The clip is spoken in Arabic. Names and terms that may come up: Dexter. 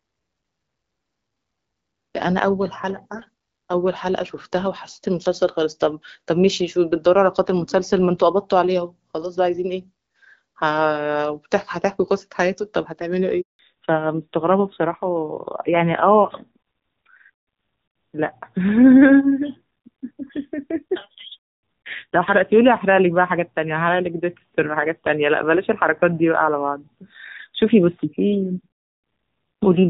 انا اول حلقه اول حلقه شفتها وحسيت المسلسل خلص طب طب ماشي شو بتدوروا على قاتل المسلسل ما انتوا قبضتوا عليه اهو خلاص بقى عايزين ايه ه- بتحكي هتحكي قصه حياته طب هتعملوا ايه فمستغربه بصراحه يعني اه لا لو حرقتيولي هحرق لك بقى حاجات تانية هحرق لك ديكستر وحاجات تانية لا بلاش الحركات دي بقى على بعض شوفي بصي في قولي